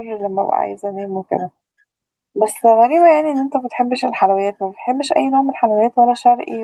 لما ابقى عايزة انام وكده بس غريبة يعني ان انت ما بتحبش الحلويات ما بتحبش اي نوع من الحلويات ولا شرقي